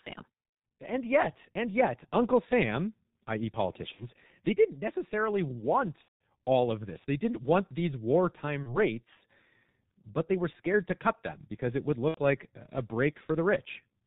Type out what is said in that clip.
Sam. And yet, and yet, Uncle Sam, i.e., politicians, they didn't necessarily want all of this. They didn't want these wartime rates, but they were scared to cut them because it would look like a break for the rich